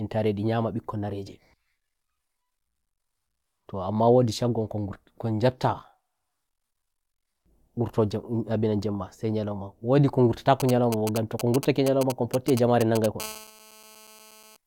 ndi nyama bikkon narejeto amma wondi shaggon kon jatta ngurto jemma abinan jemma sai nyaloimanwomdhi kon ngurtatako nyaloima bo ngan tokon ngurtake kon potti a jamare nangai kon